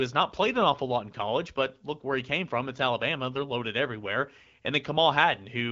has not played an awful lot in college, but look where he came from. It's Alabama. They're loaded everywhere. And then Kamal Hadden, who,